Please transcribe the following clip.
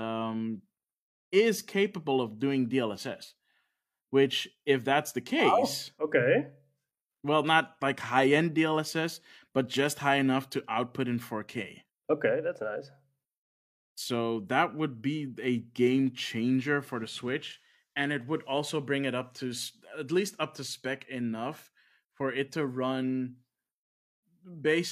um is capable of doing DLSS. Which, if that's the oh, case, oh, okay, well, not like high end DLSS, but just high enough to output in 4K. Okay, that's nice. So that would be a game changer for the Switch, and it would also bring it up to at least up to spec enough for it to run